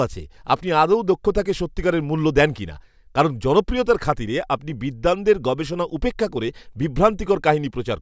আছে আপনি আদৌ দক্ষতাকে সত্যিকারের মূল্য দেন কিনা, কারণ জনপ্রিয়তার খাতিরে আপনি বিদ্বানদের গবেষণা উপেক্ষা করে বিভ্রান্তিকর কাহিনী প্রচার